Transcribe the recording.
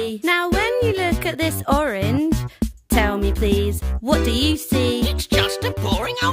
Now, when you look at this orange, tell me please, what do you see? It's just a boring